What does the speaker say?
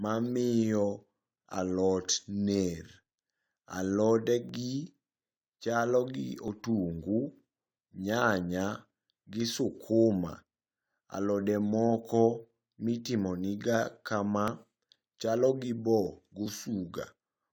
mamiyo alot ner. Alodegi chalo gi otungu, nyanya, gi sukuma. Alode moko mitimo niga kama chalo gi boo, gosuga.